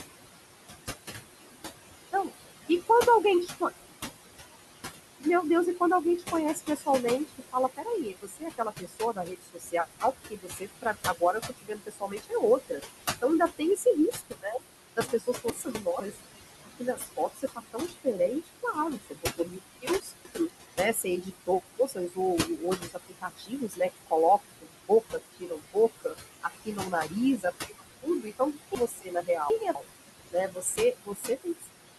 Não. E quando alguém te Meu Deus, e quando alguém te conhece pessoalmente, que fala, peraí, você é aquela pessoa da rede social, porque você, pra, agora eu tô te vendo pessoalmente, é outra. Então ainda tem esse risco, né? Das pessoas falam, nossa, mas aqui nas fotos você tá tão diferente. Claro, você botou mil filtros, né? Você editou, você usou o- hoje os aplicativos, né? Que colocam boca, tiram boca, afinam o nariz, afinam tudo. Então, quem é você na real? Né? Você, você tem que.